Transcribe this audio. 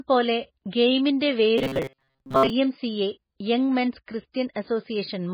പോലെ, ഗെയിമിന്റെ വേരുകൾ വൈ.എം.സി.എ. (Young men's Christian അസോസിയേഷൻ)മായി